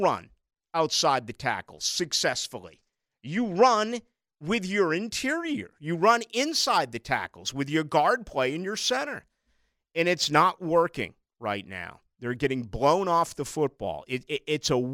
run outside the tackles successfully. You run with your interior, you run inside the tackles with your guard play and your center. And it's not working right now. They're getting blown off the football. It, it, it's a